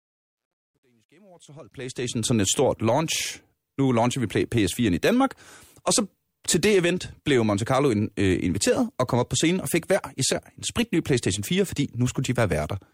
skulle være værter på Danish Game Awards, så holdt PlayStation sådan et stort launch. Nu launcher vi ps 4 i Danmark. Og så til det event blev Monte Carlo in, øh, inviteret og kom op på scenen og fik hver især en spritny PlayStation 4, fordi nu skulle de være værter